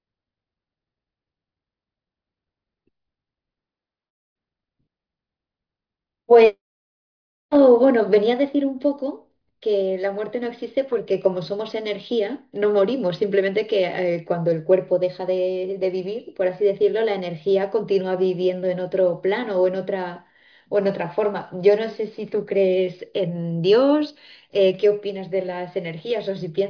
Pues Oh, bueno, venía a decir un poco que la muerte no existe porque como somos energía, no morimos, simplemente que eh, cuando el cuerpo deja de, de vivir, por así decirlo, la energía continúa viviendo en otro plano o en otra, o en otra forma. Yo no sé si tú crees en Dios, eh, qué opinas de las energías o si piensas